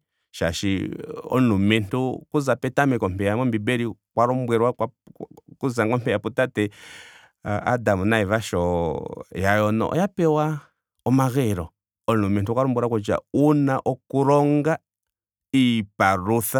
shaashi omulumentu okuza petameko mpeya mombiimbeli okwa lombwelwa okwa okuza ngaa mpeya pu tate adam na eva sho ya yono. oya pewa omageelo. Omulumentu okwa lombwelwa kutya wuna oku longa iipalutha